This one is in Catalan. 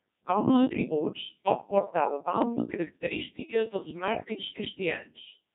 Com a atributs pot portar la palma característica dels màrtirs cristians.